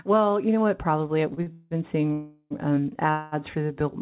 Well, you know what? Probably we've been seeing um, ads for the